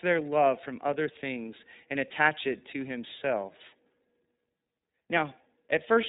their love from other things and attach it to himself. Now, at first